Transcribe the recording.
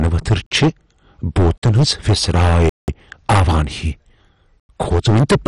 پنہٕ وتھر چھِ بھوُتن ہنزِ پھِسراریہِ آوان ہی ، كھوژونہِ تہٕ